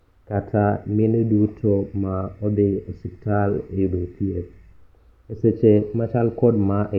kata mine duto ma odhi e suptal yudo thieth. E seche machal kod mae,